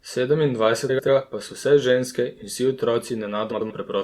Sedemindvajsetega pa so vse ženske in vsi otroci nenadoma preprosto